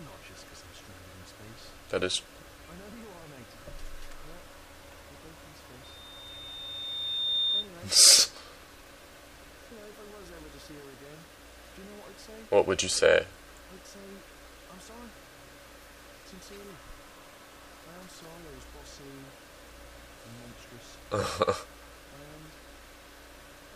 That is what would you say? I'd say, I'm sorry. Sincerely. I am sorry I was bossy and monstrous. and